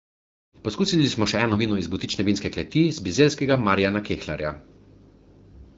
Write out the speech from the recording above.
Poskusili smo še eno vino iz butične vinske kleti z Bizeljskega Marijana Kelharja.